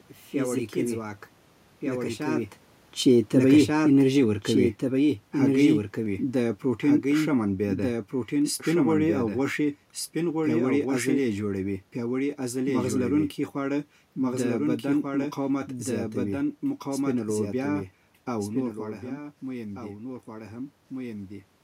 فزیکي ځواک پیاوړی کوي. لکه شات چې طبیعي انرژي ورکوي. هګۍ د پروټین ښه منبع ده. سپین غوړي او غوښې پیاوړې عضلې جوړوي. مغز لرونکي خواړه د بدن مقاومت زیاتوي. سپینې لوبیا او نور خواړه هم مهم دی